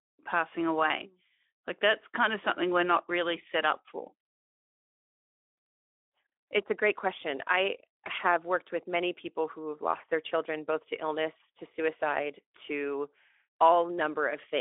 passing away? Mm. Like, that's kind of something we're not really set up for. It's a great question. I have worked with many people who have lost their children, both to illness, to suicide, to all number of